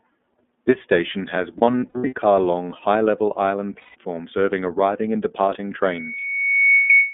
This station has one three-car-long high-level island platform serving arriving and departing trains.